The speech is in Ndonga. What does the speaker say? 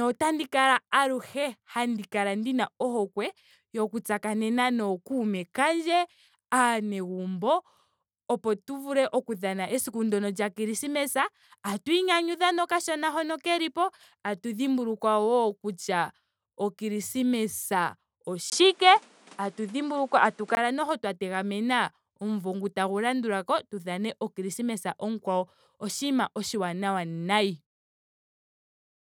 Notandi kala aluhe ndina ohokwe yoku tsakanena nookuume kandje. aanegumbo opo tu vule okudhana esiku ndyoka lya krismesa. tatu inyanyudha nokashona hoka kelipo. tatu dhimbulukwa wo kutya o krismesa oshike. tatu dhimbulukwa tatu kala natango twa tegamena omumvo ngu tagu landulako tu dhane o krismesa onkwawo. oshinima oshaanawa nayi.